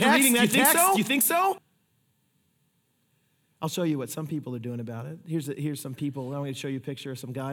reading that text, you think so? I'll show you what some people are doing about it. Here's, a, here's some people. I'm going to show you a picture of some guys.